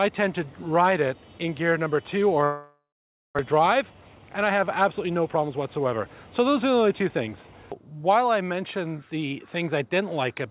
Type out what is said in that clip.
I tend to ride it in gear number 2 or drive and I have absolutely no problems whatsoever. So those are the only two things while I mentioned the things I didn't like